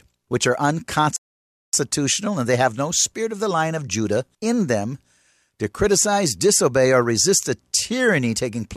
which are unconstitutional and they have no spirit of the line of Judah in them to criticize, disobey, or resist the tyranny taking